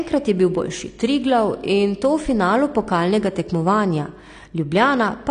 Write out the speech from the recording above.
Enkrat je bil boljši Triglav in to v finalu pokalnega tekmovanja, Ljubljana